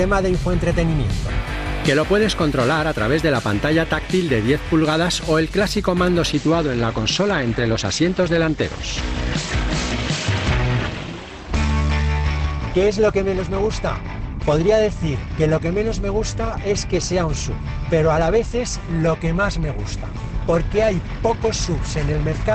de infoentretenimiento que lo puedes controlar a través de la pantalla táctil de 10 pulgadas o el clásico mando situado en la consola entre los asientos delanteros. ¿Qué es lo que menos me gusta? Podría decir que lo que menos me gusta es que sea un sub, pero a la vez es lo que más me gusta, porque hay pocos subs en el mercado